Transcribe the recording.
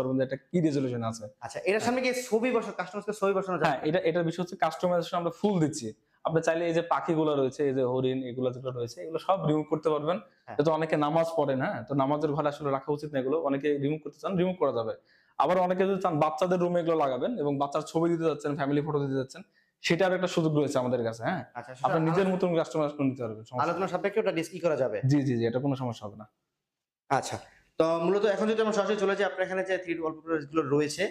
পারবেন যে এটা কি রেজলিউশন আছে আচ্ছা এটার সামনে কি ছবি বসানো কাস্টমারকে ছবি বসানো যায় হ্যাঁ, এটা এটার বিষয় হচ্ছে কাস্টমাইজেশন আমরা ফুল দিচ্ছি আপনি চাইলে এই যে পাখিগুলো রয়েছে এই যে হরিণ এগুলো যেগুলো রয়েছে এগুলো সব রিমুভ করতে পারবেন হ্যাঁ। যেহেতু অনেকে নামাজ পড়েন হ্যাঁ তো নামাজের ঘরে আসলে রাখা উচিত না এগুলো অনেকে রিমুভ করতে চান রিমুভ করা যাবে আবার অনেকে যদি চান বাচ্চাদের রুমে এগুলো লাগাবেন এবং বাচ্চার ছবি দিতে যাচ্ছেন ফ্যামিলি ফটো দিতে যাচ্ছেন সেটার একটা সুযোগ রয়েছে আমাদের কাছে হ্যাঁ আচ্ছা, আপনার নিজের মতন কাস্টমার করে নিতে পারবেন আলোচনা সাপেক্ষে ওটা ডিসকি করা যাবে জি জি জি এটা কোনো সমস্যা হবে না আচ্ছা তো মূলত এখন যদি আমরা সরাসরি চলে যাই আপনার এখানে যে থ্রি অল্প গুলো রয়েছে